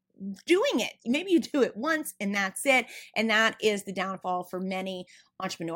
doing it. Maybe you do it once and that's it. And that is the downfall for many entrepreneurs.